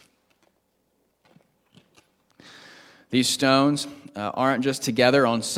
These stones uh, aren't just together on